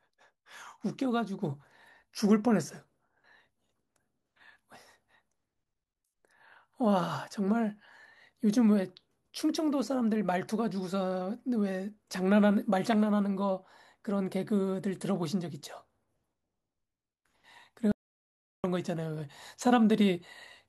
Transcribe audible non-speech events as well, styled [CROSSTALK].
[LAUGHS] 웃겨가지고 죽을 뻔했어요. 와, 정말 요즘 왜 충청도 사람들 말투 가지고서 왜 장난하는, 말장난하는 거 그런 개그들 들어보신 적 있죠? 그래가지고 그런 거 있잖아요. 왜 사람들이